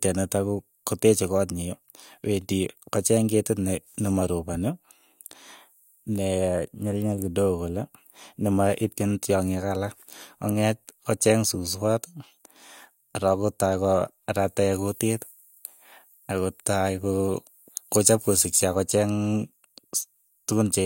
nitok ko teeche koot nyi, wendi kocheeng ketit ne- nemaropuni, ne ne nyelnyel kidogo kole, nemaityin tyongik alak, kong'eet ko cheeng suswot, korook kotai ko rate kutit, ako tai ko- kochap kosikchi akocheng su tukun